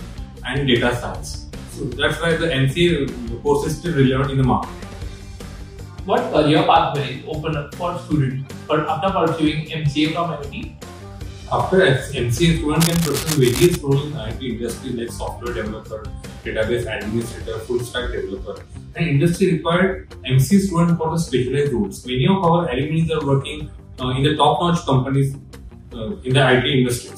and data science. So that's why the MCA course is still relevant in the market. What career pathways open up for students after pursuing MCA from MET? After MCA, student can pursue various roles in IT industry like software developer, database administrator, full stack developer. And industry required MCA student for the specialized roles. Many of our alumni are working uh, in the top-notch companies uh, in the IT industries.